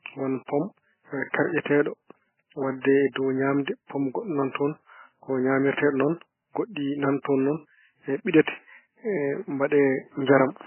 Won e pom kerƴeteeɗo waɗde e dow ñaamde. Pom goɗɗo nana toon, ko ñaamirteeɗo noon. Goɗɗi nana toon noon ɓiɗete, mbaɗee njaram.